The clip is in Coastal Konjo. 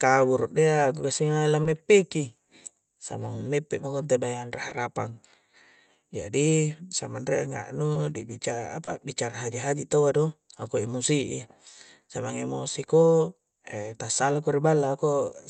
kau buru'ne ya, ko gassinga' lambe' peki', samang meppe' mako' intu beh re' rahapang jadi, samang re' nganu di bica' apa dibicara haji'-haji' tawwa do, ako' emosi'i, samang emosi' ko tasallako ri' balla'a ko'